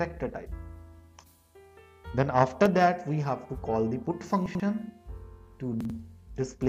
character type. Then after that we have to call the put function to display